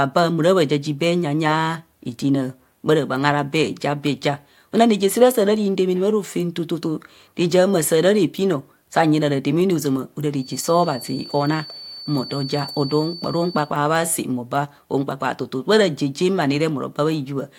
bamuna jaji bee enyanyss etinna ba ramaan ara bee eja bee ja ona reje daa re saa ra ri damaana bho rofem tututu rejr amas saa ra te piino. sanyina radaamana ozama ora reje soo obhazi anaa anas mo do ja nkpakpas bha saa mo baa bha raje un kpakpaa tutu bha raje jem anĩ re oro ba bha iyubha